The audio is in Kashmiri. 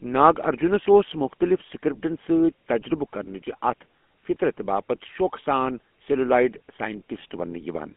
ناگ ارجنَس اوس مُختٔلِف سکرپٹَن سۭتۍ تجرُبہٕ کرنٕچ اَتھ فطرتہِ باپتھ شوقہٕ سان 'سیلولائڈ سائنٹسٹ' وننہٕ یِوان۔